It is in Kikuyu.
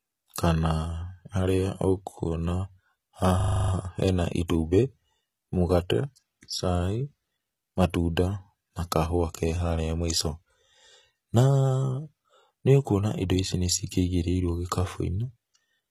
kana harĩa ũkuona haha hena itumbĩ, mũgate, cai, matunda na kahũa ke harĩa mũico. Na, nĩũkuona indo ici nĩcikĩigĩrĩirwo gĩkabũ-inĩ,